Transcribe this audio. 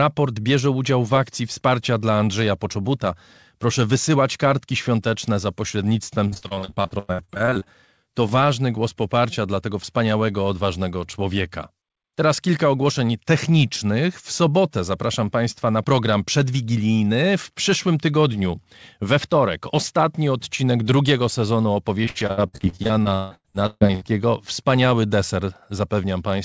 raport bierze udział w akcji wsparcia dla Andrzeja Poczobuta. Proszę wysyłać kartki świąteczne za pośrednictwem strony patronite.pl. To ważny głos poparcia dla tego wspaniałego, odważnego człowieka. Teraz kilka ogłoszeń technicznych. W sobotę zapraszam Państwa na program przedwigilijny. W przyszłym tygodniu, we wtorek, ostatni odcinek drugiego sezonu opowieści arabskich Jana Natkańskiego. Wspaniały deser, zapewniam